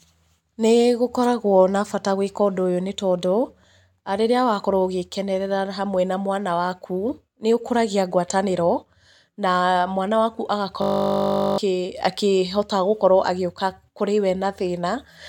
Nĩ gũkoragwo na bata gwĩka ũndũ ũyũ, nĩ tondũ rĩrĩa wakorwo ũgĩkenerera hamwe na mwana waku, nĩ ũkũragia ngwatanĩro na mwana waku agakorwo akĩhota gũkorwo agĩũka kũrĩ we na thĩna,